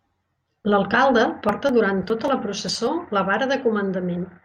L'alcalde porta durant tota la processó la vara de comandament